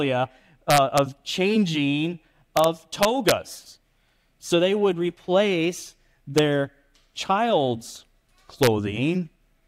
uh, of changing of togas. So they would replace their child's clothing.